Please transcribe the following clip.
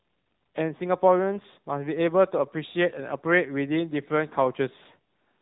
and Singaporeans must be able to appreciate and operate within different cultures